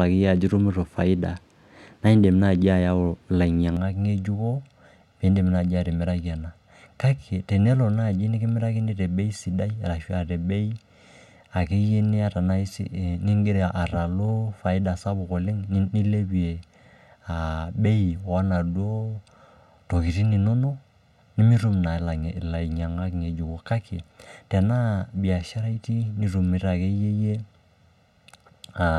ajo itumuto faida naa indim naaji ayau lainyang'ak ng'ejuko poiindim naaji atimiraki ena kake tenelo naaji niimirakini te bei sidai arashu te bei ake iye nieta nigira srslu [cd]faida sapuk oleng nileoie bei oonaduo tokitin inono nimitum naa lainyangak ng'ejuko kake tenaa biashara itii nitumuto ake iye